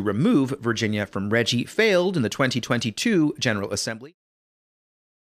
remove Virginia from Reggie failed in the 2022 General Assembly, and so Youngkin